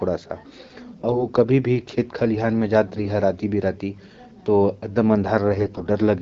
रात में खेत-खलिहान में जाते समय भी डर लगता है